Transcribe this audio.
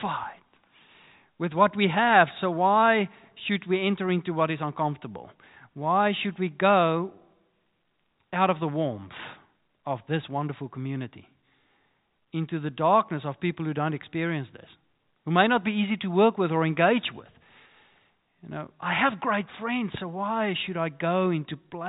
with what we have, so why should we enter into what is uncomfortable? Why should we go out of the warmth of this wonderful community into the darkness of people who don't experience this, who may not be easy to work with or engage with? You know, I have great friends, so why should I go into